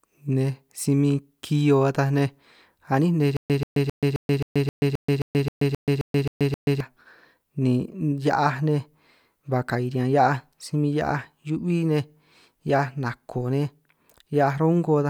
nej si min kihio ataj nej a'nín nej ni hia'aj nej ba ka'i riñan hia'aj si min hia'aj hiu'bí nej, hia'aj nako nej, hia'aj rongo ata